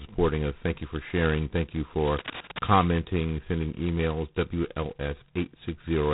supporting us. Thank you for sharing. Thank you for commenting, sending emails, WLS860